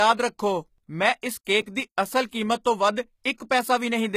ਯਾਦ ਰੱਖੋ! ਮੈਂ ਇਸ ਕੇਕ ਦੀ ਅਸਲ ਕੀਮਤ ਤੋਂ ਵੱਧ ਇੱਕ ਪੈਸਾ ਵੀ ਨਹੀਂ